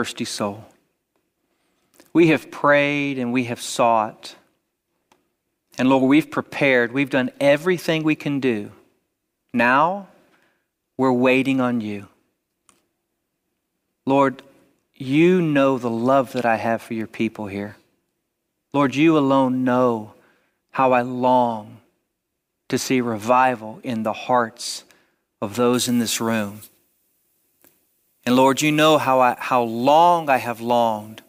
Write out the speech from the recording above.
thirsty soul. We have prayed and we have sought. And Lord, we've prepared, we've done everything we can do. Now, we're waiting on you. Lord, you know the love that I have for your people here. Lord, you alone know how I long to see revival in the hearts of those in this room. And Lord, you know how, I, how long I have longed,